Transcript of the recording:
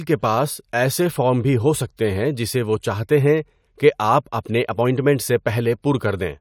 کے پاس ایسے فارم بھی ہو سکتے ہیں جسے وہ چاہتے ہیں کہ آپ اپنے اپائنٹمنٹ سے پہلے پُر کر دیں۔